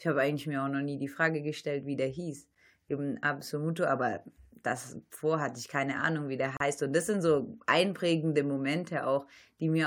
ich habe eigentlich mir auch noch nie die Frage gestellt, wie der hieß. Eben Absoluto, aber das vor hatte ich keine Ahnung, wie der heißt. Und das sind so einprägende Momente auch, die mir